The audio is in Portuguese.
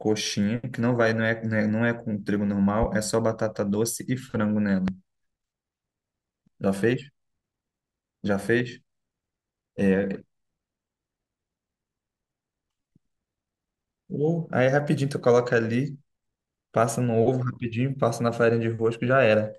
coxinha, que não vai, não é, não é, não é com trigo normal, é só batata doce e frango nela. Já fez? Já fez? É, ou aí é rapidinho tu coloca ali, passa no ovo rapidinho, passa na farinha de rosca e já era.